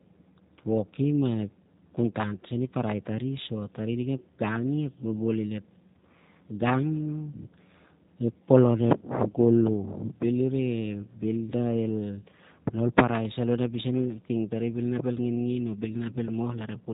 woki mah ep kuntan seni toli. Api ding ep gang ep momolin ep gang, ep polon ep goloh. Na ol parai o ol ting tarai bhel inap khon ngin ngin larep ep